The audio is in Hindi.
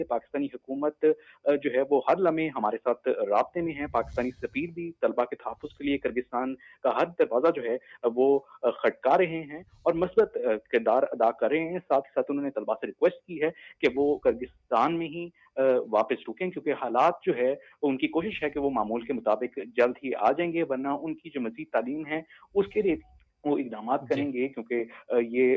कि पाकिस्तानी हुकूमत जो है वो हर लम्हे हमारे साथ रबते में है पाकिस्तानी सफीर भी तलबा के तहफ़ के लिए किर्गिस्तान का हर दरवाज़ा जो है वो खटका रहे हैं और मसबत किरदार अदा कर रहे हैं साथ ही साथ उन्होंने तलबा से रिक्वेस्ट की है कि वो किर्गिस्तान में ही वापस रुकें क्योंकि हालात जो है उनकी कोशिश है कि वो मामूल के मुताबिक जल्द ही आ जाएंगे वरना उनकी जो मजीद तालीम है उसके लिए वो इकदाम करेंगे क्योंकि ये